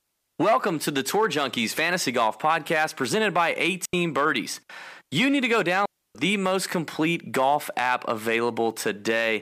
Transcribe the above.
Welcome to the Tour Junkies Fantasy Golf Podcast presented by 18 Birdies. You need to go download the most complete golf app available today.